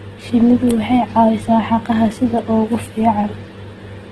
Shinnidu waxay caawisaa hagaha sida ugu fiican.